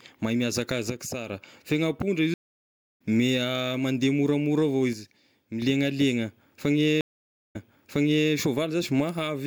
mahay mihazakazaky sara, fa e gn'ampondra izy mi- mandeha moramora avao izy, milegnalegna fa ny soavaly zashy mahavy